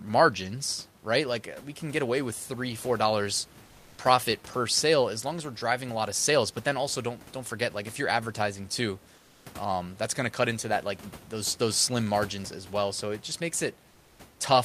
margins, right? Like we can get away with three, four dollars profit per sale as long as we're driving a lot of sales. But then also don't don't forget like if you're advertising too, um, that's going to cut into that like those those slim margins as well. So it just makes it tough.